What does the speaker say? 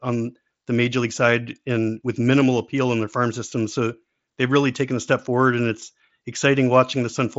on the major league side and with minimal appeal in their farm system. So they've really taken a step forward, and it's exciting watching this unfold